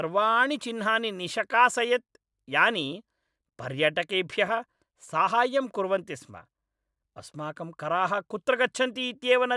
सर्वाणि चिह्नानि निषकासयत् यानि पर्यटकेभ्यः साहाय्यं कुर्वन्ति स्म। अस्माकं कराः कुत्र गच्छन्ति इत्येव न